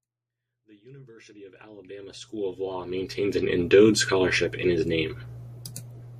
The University of Alabama School of Law maintains an endowed scholarship in his name.